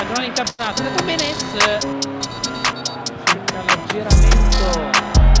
Stagione